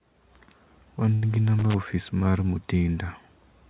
wan gi namba ofis mar Mutinda.